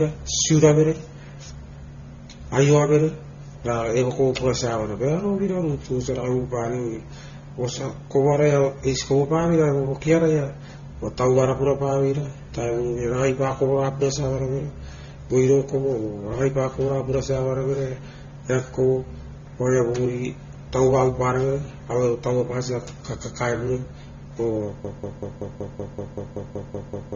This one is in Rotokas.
sisiuravere ioavera u evo kovo purasia avaravere veao vira rutu osia ragai uvuparivoi osia kovoara iava eisi kovopaveira vokiaraia oo tauvora purapavera ovutarovaia ragai pa kovoraga purasia avaravere voiro kovo oo ragai pa kovora purasia avaravere eake kovo oaia tauvao opavere kaekaevure